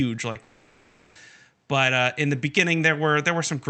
huge, like But uh, in the beginning, there were there were some